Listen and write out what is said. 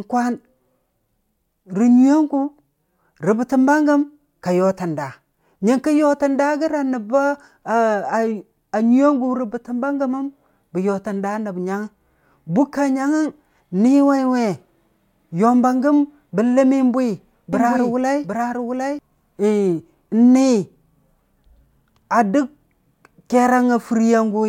n'kwan, rə nyuii yan gʊ, rə bətəm ba gəm ka yootən daa, nyʊngkə yootən daa rəga aa nəbba nyuiiyan gʊ rə bətəm ba gəməng, bə yootən daa nəb nyang. Bukka nyang ngəng, ni waiwe yoom ba gəm bə ləmmin bwi bəra rə wʊllai, n'ni a dəg keerang a furiiyan gʊwi.